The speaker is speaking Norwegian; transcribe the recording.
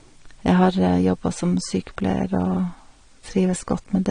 Jeg har jobba som sykepleier og trives godt med